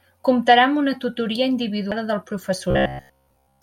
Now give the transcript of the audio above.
comptarà amb una tutoria individualitzada del professorat.